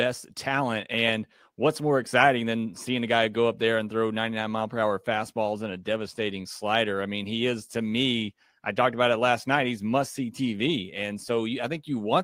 best talent, and what's more exciting than seeing a guy go up there and throw 99 mile per hour fastballs and a devastating slider? I mean, he is to me. I talked about it last night. He's must see TV, and so you, I think you want